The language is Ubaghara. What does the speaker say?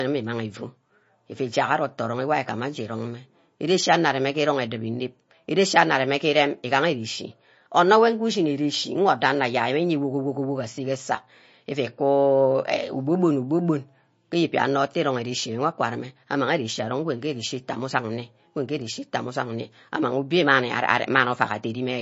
ife, ifu jack ari oteh wor ari ifu rong mmeh. ere-chi anor areme ki erong edubor inep, ere-chi anor areme ke irem igaha ere-chi, omor wor ushini ere-chi wor anor ador ayei mmeh wogo-worgo aseh ke eseh, iku iku u obor-bon kiyi- bia wor anor erechi aka numeh among ere-chi anong ge ere-chi itama, wor nge ere-chi itama usang nni, ere-chi itama anng nni amang ere-chi isongni amang obio manu ouack ede-rimeh